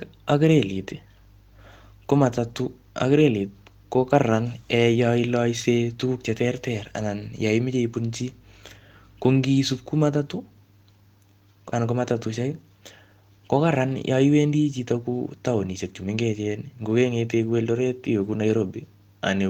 ak relit, ko matatu ak relit ko kararan yoiloise tuguk che ter ter, anan yoimeche ibun chii. Ko ngisup ku matatu anan ko matatushek, ko kararan yaiwendi chito taonishek chu mengechen. Ngokeng'ete kuu Eldoret, iwe kuu Nairobi,